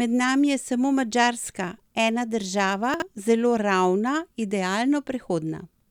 med nami je samo Madžarska, ena država, zelo ravna, idealno prehodna.